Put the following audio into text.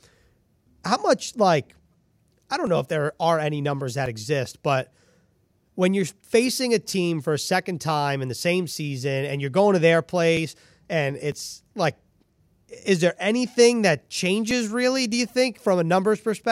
how much like I don't know if there are any numbers that exist, but when you're facing a team for a second time in the same season and you're going to their place and it's like is there anything that changes really do you think from a numbers